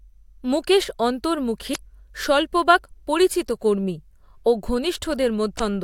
মুকেশ অন্তর্মুখী স্বল্পবাক পরিচিত কর্মী, ও ঘনিষ্ঠদের মধ্যে স্বচ্ছন্দ